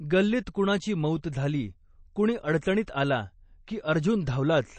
गल्लीत कुणाची मौत झाली, कुणी अडचणीत आला, की अर्जुन धावलाच.